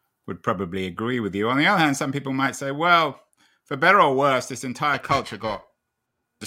would probably agree with you. On the other hand, some people might say, well, for better or worse, this entire culture got